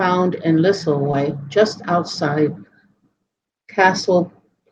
found in Lisalway just outside Castleplunket.